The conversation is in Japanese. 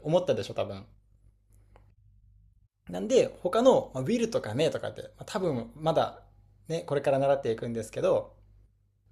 思ったでしょ、多分。なんで、他の、will とか may とかって、多分まだね、これから習っていくんですけど、